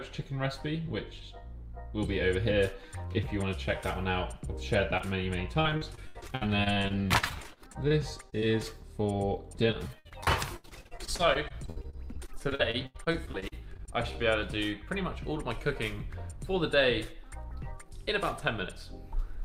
chicken recipe, which will be over here if you want to check that one out. I've shared that many, many times. And then this is for dinner. So today, hopefully, I should be able to do pretty much all of my cooking for the day in about 10 minutes.